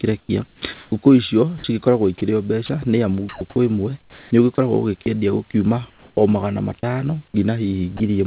gũkĩrekia, ngũkũ icio nĩ cigĩkoragwo ikĩrĩ o mbeca nĩ amu ngũkũ ĩmwe nĩ ũgĩkoragwo ũkĩendia gũkiuma oma magana matano nginya hihi ngiri